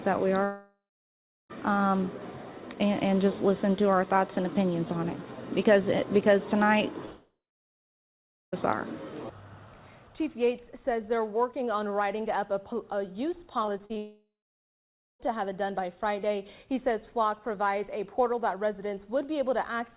that we are um, and, and, just listen to our thoughts and opinions on it. Because, it, because tonight, us are. Chief Yates says they're working on writing up a, a, use policy have it done by Friday. He says Flock provides a portal that residents would be able to access